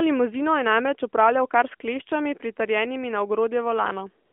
limuzino je namreč upravljal kar s kleščami, pritrjenimi na ogrodje volana.